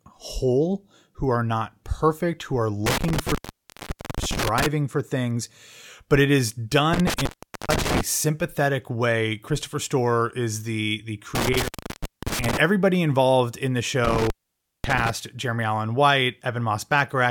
whole, who are not perfect, who are looking striving for things, but it is done sympathetic way. Christopher Storer is the the creator everybody involved in the show, cast, Jeremy Allen White, Evan Moss Bacharach,